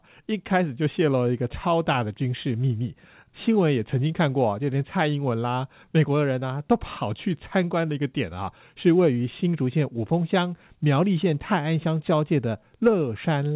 一开始就泄露了一个超大的军事秘密。新闻也曾经看过，就连蔡英文啦、美国的人啊，都跑去参观的一个点啊，是位于新竹县五峰乡苗栗县泰安乡交界的乐山